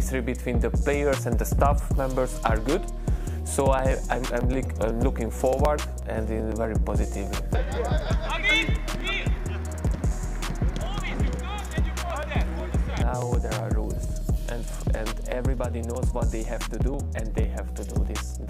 between the players and the staff members are good. So I, am I'm, I'm, I'm, looking forward and very positive. everybody knows what they have to do and they have to do this.